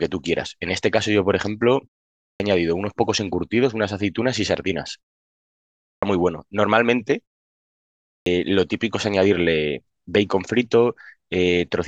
que tú quieras. En este caso yo, por ejemplo, añadido unos pocos encurtidos, unas aceitunas y sardinas. muy bueno. Normalmente eh, lo típico es añadirle bacon frito, eh,